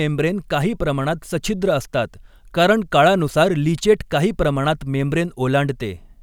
Membrane काही प्रमाणात सछिद्र असतात कारण काळानुसार लीचेट काही प्रमाणात मेम्ब्रेन ओलांडते.